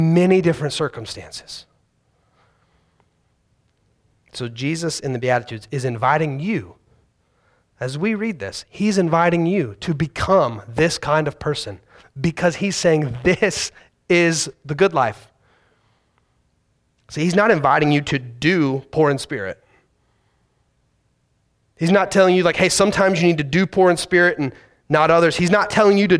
many different circumstances. So, Jesus in the Beatitudes is inviting you, as we read this, he's inviting you to become this kind of person because he's saying this is the good life. See, he's not inviting you to do poor in spirit. He's not telling you, like, hey, sometimes you need to do poor in spirit and not others. He's not telling you to